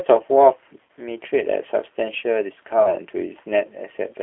of wharf may trade at substantial A discount to its net asset